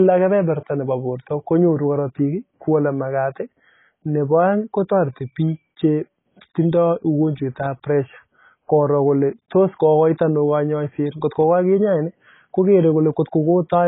kila kepeperta nebo borto konyoru korotik ii kou olemakat ii nebo aeng kotoreti bik chetindo (pressure) tos kokoit anoo